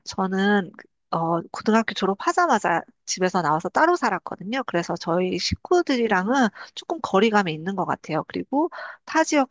저는, 그, 어, 고등학교 졸업하자마자 집에서 나와서 따로 살았거든요. 그래서 저희 식구들이랑은 조금 거리감이 있는 것 같아요. 그리고 타 지역에서